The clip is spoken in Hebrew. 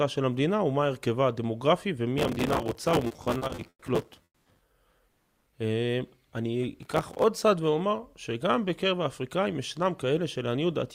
של המדינה ומה הרכבה הדמוגרפי ומי המדינה רוצה ומוכנה לקלוט. אני אקח עוד צעד ואומר שגם בקרב האפריקאים ישנם כאלה שלעניות דעתי